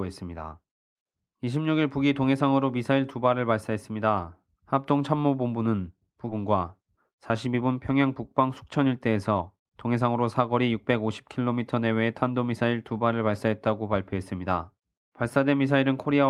경고했습니다. 26일 북이 동해상으로 미사일 두 발을 발사했습니다. 합동참모본부는 북이 35분과 42분 평양 북방 숙천 일대에서 동해상으로 사거리 650km 내외의 탄도미사일 두 발을 발사했다고 발표했습니다. 발사된 미사일은 코리아와